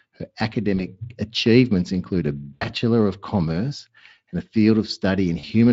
Her academic achievements include a Bachelor of Commerce and a field of study in human